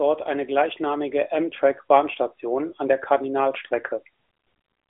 dort eine gleichnamige Amtrak-Bahnstation an der Cardinal-Strecke.